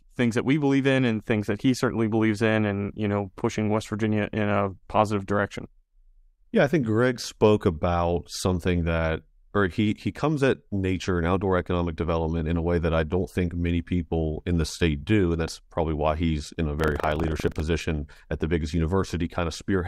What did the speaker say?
things that we believe in and things that he certainly believes in, and you know, pushing West Virginia in a positive direction. Yeah, I think Greg spoke about something that or he he comes at nature and outdoor economic development in a way that I don't think many people in the state do, and that's probably why he's in a very high leadership position at the biggest university, kind of spearheading